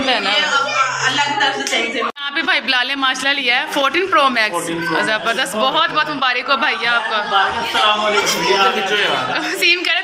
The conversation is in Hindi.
पहना है अलग तरह से सेम सेम यहाँ पे भाई बिलाल ने माशाला लिया है फोर्टीन प्रो मैक्स ज़बरदस्त बहुत बहुत मुबारक हो भैया आपका सीन करे